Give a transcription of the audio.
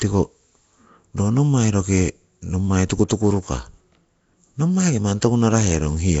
Tiko roh nommai roke nommai tukutukuruka. nommaiki manni toku naraherong hiya.